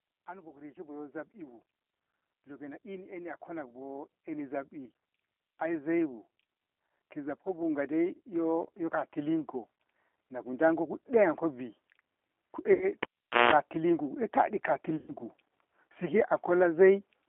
anbukraji bo zabbi bu leko eni 'yani akwana go eni zabbi ai zaibu ki zabko bunga dai yo atinko naku ndanko ku ɗayatku bii ku e' soka tilinku ku ey taɗi ka tilinku siko a kwala zai